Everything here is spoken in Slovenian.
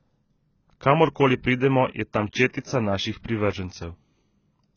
Kamor koli pridemo, je tam četica naših privržencev.